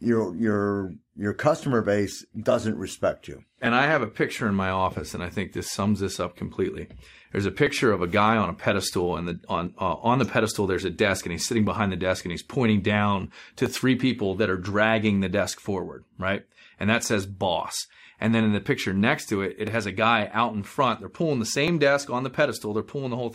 your your your customer base doesn't respect you. And I have a picture in my office, and I think this sums this up completely. There's a picture of a guy on a pedestal, and the, on uh, on the pedestal there's a desk, and he's sitting behind the desk, and he's pointing down to three people that are dragging the desk forward, right? And that says boss. And then in the picture next to it, it has a guy out in front. They're pulling the same desk on the pedestal. They're pulling the whole